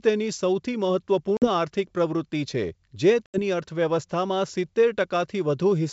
તેની સૌથી મહત્ત્વપૂર્ણ આર્થિક પ્રવૃતિ છે, જે તેની અર્થવ્યવસ્થામાં સિત્તેર ટકાથી વધુ